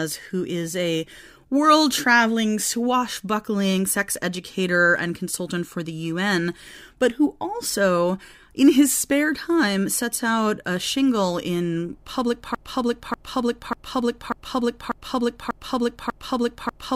who is a world traveling, swashbuckling sex educator and consultant for the UN, but who also in his spare time sets out a shingle in public parks